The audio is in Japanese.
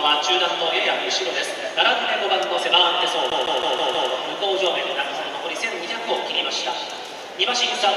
は中段のやや後ろです並んで5番のセバーン2馬審査